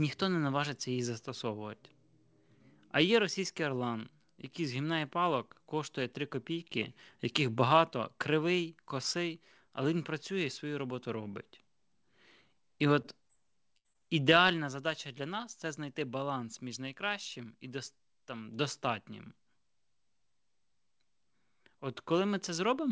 ніхто не наважиться її застосовувати. А є російський орлан, який згімнає палок коштує 3 копійки, яких багато, кривий, косий, але він працює і свою роботу робить. І от ідеальна задача для нас це знайти баланс між найкращим і там, достатнім. От коли ми це зробимо,